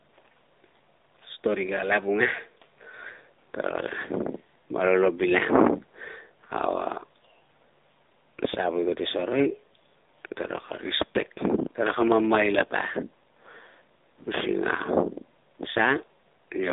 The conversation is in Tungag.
Story ke kala vunga, tarala malolo bilang. Sa woe kate sarai, taraka respect, taraka mamaila pa using a sa nia